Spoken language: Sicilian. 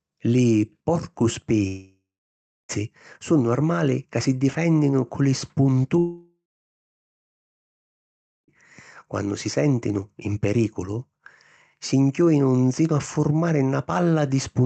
Li porcuspini rizzi sunnu armali ca si difènninu cu li spuntuna quannu si sèntinu in perìculu, si nchiùjinu nsinu a furmari na palla di